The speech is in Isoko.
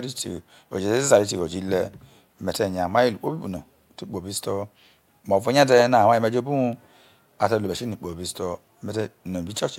rite igho̱jo̱ ezeza rite igho̱jo̱ ihre̱ me̱ te̱ nya ma je ru kpobi no, ma te kpobo̱ isto̱ me̱ o̱vo̱ nya e̱de̱ yena aye me̱jo̱ obo̱ uwoi a te rro machine kpobo̱ isto̱ bru rai